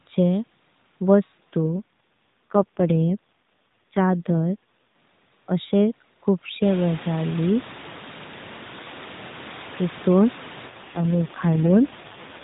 तऱ्हेची वस्तु जशे की चादर। कपडे आनी अशेच खुप से गजाली आमी